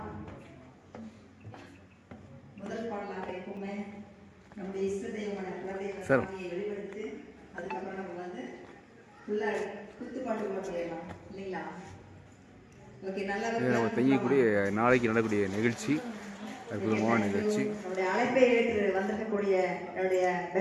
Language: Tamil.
முதல் பாடலாக எப்பவுமே நம்முடைய இஷ்ட தெய்வமான வெளிப்படுத்தி அதுக்கப்புறம் நம்ம வந்து ஃபுல்லாக குத்துப்பாட்டுக்குள்ள போயிடலாம் இல்லைங்களா ஓகே நல்லா நாளைக்கு நடக்கூடிய நிகழ்ச்சி அற்புதமான நிகழ்ச்சி அழைப்பை ஏற்று வந்திருக்கக்கூடிய என்னுடைய